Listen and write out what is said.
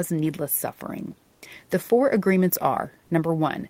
needless suffering. The four agreements are number one,